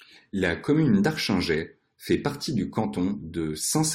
La commune d'Archingeay fait partie du canton de